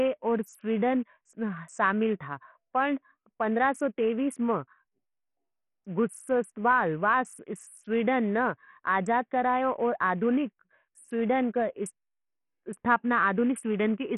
और स्वीडन शामिल था। पण पंद्रह सौ तहविस में गुशस्वाल, वास स्वीडन न आजाद करायों और आधुनिक स्वीडन आधुनिक स्वीडन की